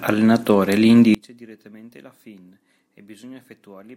allenatore li indice direttamente la FIN e bisogna effettuarli